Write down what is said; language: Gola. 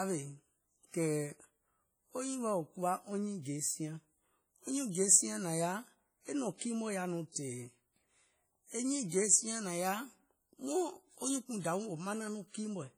dawè kɛ̀ɛ̀ɛ̀ wo nyùùŋ wɛɛ̀ kuwa nyiiŋ gèe siaŋ, wɔŋ nyiiŋ gèe siaŋ nȧŋ yaȧ nɔŋ tɛ̀ɛ̀, e nyiiŋ gèe siaŋ nȧŋ yaȧ wo nyuùŋ kpùunkpùuŋ dȧwi mɔɔ̀ŋ wò manaŋ nɔŋ kii mɔ̀ɛ̀,